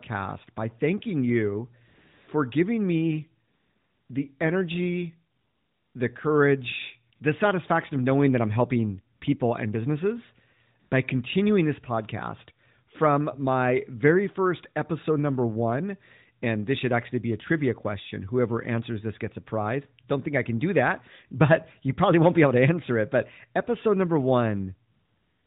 podcast by thanking you for giving me the energy, the courage, the satisfaction of knowing that I'm helping people and businesses by continuing this podcast from my very first episode number one and this should actually be a trivia question. Whoever answers this gets a prize. Don't think I can do that, but you probably won't be able to answer it. But episode number one